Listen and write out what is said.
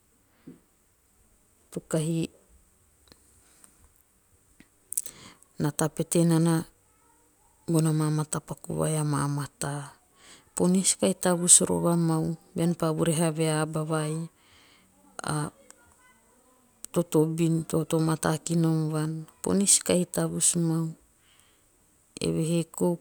kahi nata pete nana bona maa matapaku vai amaa mataa. Ponis kahi tavus rova mau bean pa vurahe vue a aba vai a totobin. te mataa kinom vuan. Ponis kahi tavus rova mau eve he